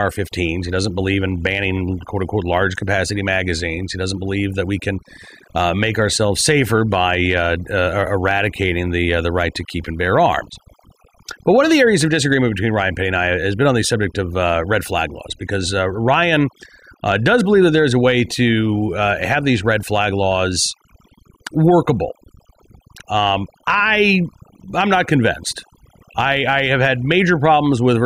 15s. He doesn't believe in banning quote unquote large capacity magazines. He doesn't believe that we can uh, make ourselves safer by uh, uh, eradicating the, uh, the right to keep and bear arms. But one of the areas of disagreement between Ryan Petty and I has been on the subject of uh, red flag laws, because uh, Ryan does believe that there's a way to have these red flag laws workable. Um, I I'm not convinced. I, I have had major problems with